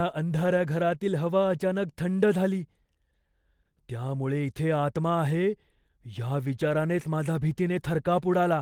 अंधाऱ्या घरातील हवा अचानक थंड झाली, त्यामुळे इथे आत्मा आहे या विचारानेच माझा भीतीने थरकाप उडाला.